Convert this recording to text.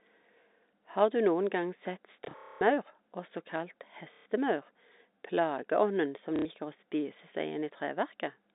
Har du noen gang sett stokkmaur, også kalt hestemaur, plageånden som liker å spise seg inn i treverket?